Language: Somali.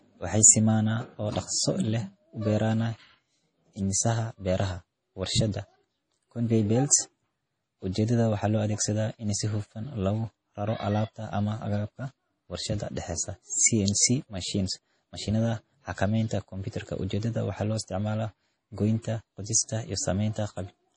simana oo daqso leh himisaha beeraha, ujeedada waxaa loo adeegsadaa in si hufan loo daro alaabta warshada dexdiisa, mashinada xakameenta kombitarka, ujeedada waxaa loo adeegsadaa goynta iyo sameenta